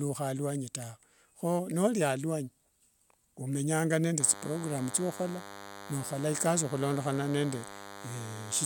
khulukha aluanyi tawe. Kho nolwa aluanyi omenyanga nende thiprogram thio khukhola nokhola ikasi khulondekhana nende